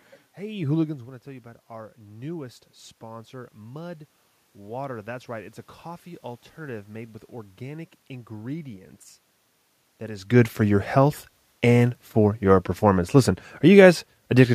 Hey, hooligans! Want to tell you about our newest sponsor, Mud Water. That's right, it's a coffee alternative made with organic ingredients that is good for your health and for your performance. Listen, are you guys addicted